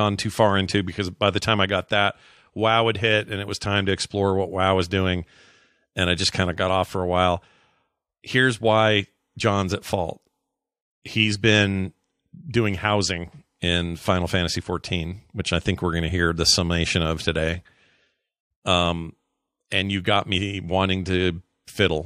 gone too far into because by the time I got that, WoW had hit and it was time to explore what WoW was doing. And I just kind of got off for a while. Here's why John's at fault. He's been doing housing in Final Fantasy 14, which I think we're going to hear the summation of today. Um, and you got me wanting to fiddle